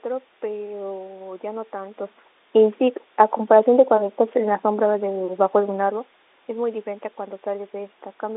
otro, pero ya no tantos. Y sí, a comparación de cuando estás en la sombra debajo de un árbol, es muy diferente a cuando sales de esta, cambia